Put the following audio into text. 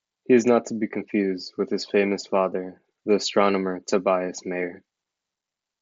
He is not to be confused with his famous father, the astronomer Tobias Mayer.